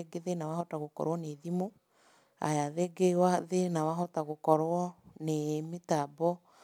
Rĩngĩ thĩna wahota gũkorwo nĩ thimũ. Haya, rĩngĩ thĩna wahota gũkorwo nĩ mĩtambo